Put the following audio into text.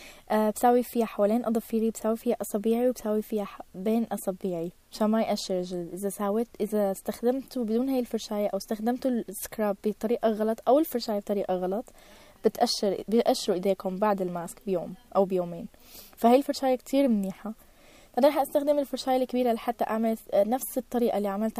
أه بساوي فيها حوالين أظافيري بساوي فيها أصابعي وبساوي فيها بين أصابعي مشان ما يقشر الجلد إذا ساويت إذا استخدمتوا بدون هاي الفرشاية أو استخدمتوا السكراب بطريقة غلط أو الفرشاية بطريقة غلط بتقشر بيقشروا إيديكم بعد الماسك بيوم أو بيومين فهي الفرشاية كتير منيحة بعدين هستخدم الفرشاية الكبيرة لحتى أعمل نفس الطريقة اللي عملتها